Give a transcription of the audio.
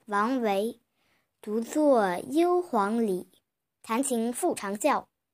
王维，独坐幽篁里，弹琴复长啸，